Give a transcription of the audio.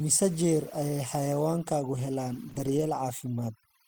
Immisa jeer ayay xayawaankaagu helaan daryeel caafimaad?